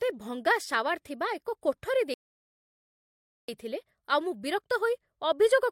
ଭଙ୍ଗା ଶାୱାର ଥିବା ଏକ କୋଠରୀ ଦେଇଥିଲେ, ଆଉ ମୁଁ ବିରକ୍ତ ହୋଇ ଅଭିଯୋଗ